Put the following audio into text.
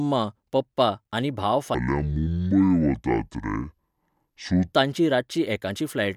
मम्मा, पप्पा आनी भाव फाल्यां मुंबय वतात रे, सो तांची रातची एकाची फ्लायट